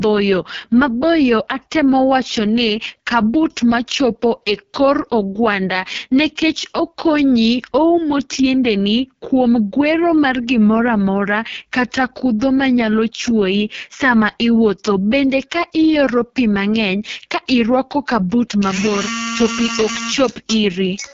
maboyo, maboyo atemo wachano ni kabut machopo e kor ogwanda, nikech okonyi oumo tiendeni kuom gwero mar gimora mora, kata kudho manyalo chuoyi sama iwuotho, bende kaiyoro pii mang'eny, kairuako kabut mabor to pii okchop iri.